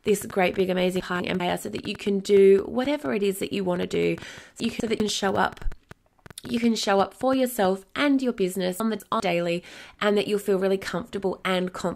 this great, big, amazing empire so that you can do whatever it is that you want to do, so that you can show up you can show up for yourself and your business on the daily and that you'll feel really comfortable and